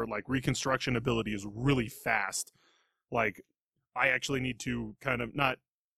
like reconstruction ability is really fast. Like, I actually need to kind of not,